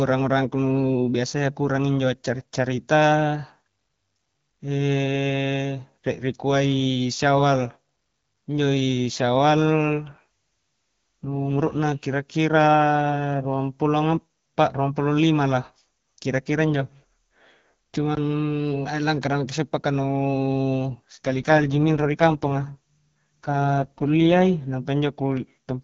urang-urangku nu biasayyaku urang injo a'cari-carita rie rikua i syawal, injo i syawal umuru'na kira-kira ruang pulo appa ruang pulo limalah kira-kira injo cumang aih langkara maki si uppa ka nuu si kali-kali ji minro ri kamponga ka kullia i nampa ino kul